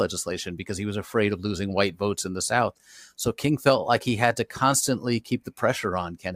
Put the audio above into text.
legislation because he was afraid of losing white votes in the South. So King felt like he had to constantly keep the pressure on Kennedy,